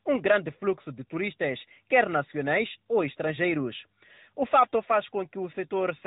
um grande fluxo de turistas, quer nacionais ou estrangeiros. O fato faz com que o setor